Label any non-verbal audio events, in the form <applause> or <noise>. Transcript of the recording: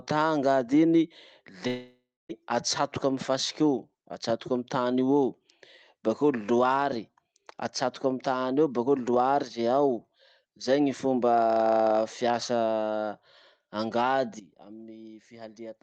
voatà angady iny, atsatoky amy fasiky eo, atsatoky amy tany io eo, bakeo loary, atsatoky amy tany eo bakeo loary ze ao. Zay gny fomba fiasa <noise> angady amy fihalia tany.